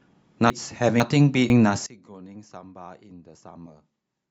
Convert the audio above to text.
nothing beats having Nasi Goreng Sambal in the summer